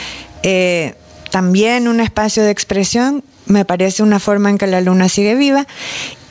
eh, también un espacio de expresión. Me parece una forma en que la luna sigue viva.